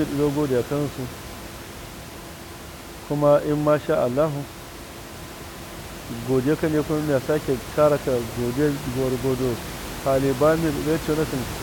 doo godayakt ta grtnsi kuma immasna allutin hodi yaka kuma miya saka godiya go hali bamidu doo coonaki